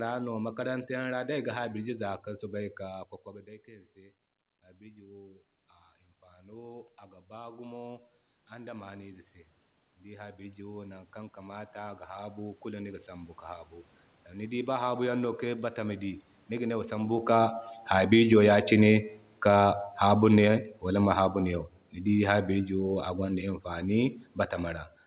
ra no makaranta ra no day iga habirji sambu ki sobay ki kwakwabe day ki hinse. Habirji wo a imfano ga ba gumo andamize se. Ni dii habirji wo nan kan kamata kulu niga sambu ki habu. Zama ba ni dii habu yaŋ ki batama dii niga ne ima sambu ka kaa habirjo ka haabu ne wala nima haabu ne. Ni dii haabirjo agwanda imfani batama ra,